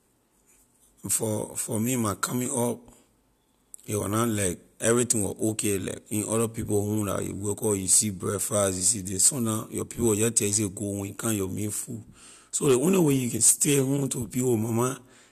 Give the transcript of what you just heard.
for for me my coming up a wor na like everything wor okay like in other people home la you wake up you see breakfast you see this sometime your people will jeh tell you say go when you come you will meet food so ley only way you stay home to be with mama